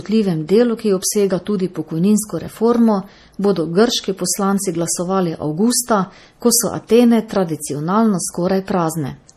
občutljivem delu, ki obsega tudi pokojninsko reformo, bodo grški poslanci glasovali avgusta, ko so Atene tradicionalno skoraj prazne.